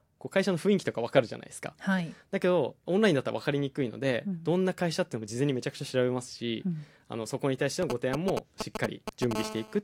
こう会社の雰囲気とか分かるじゃないですか、はい、だけどオンラインだったら分かりにくいので、うん、どんな会社っていうのも事前にめちゃくちゃ調べますし、うん、あのそこに対してのご提案もしっかり準備していくっ